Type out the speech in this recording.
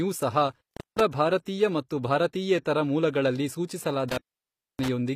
ಸಹ ಭಾರತೀಯ ಮತ್ತು ಭಾರತೀಯೇತರ ಮೂಲಗಳಲ್ಲಿ ಸೂಚಿಸಲಾದ ಕಾಲಗಣನೆಯೊಂದಿಗೆ